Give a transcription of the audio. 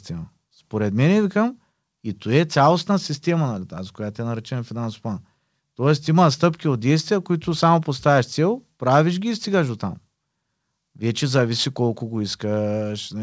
система. Според мен, викам, и то е цялостна система, нали, тази, която е наречена финансов план. Тоест има стъпки от действия, които само поставяш цел, правиш ги и стигаш до там. Вече зависи колко го искаш,